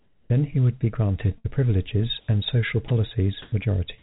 Then he would be granted the privileges and social policies majority.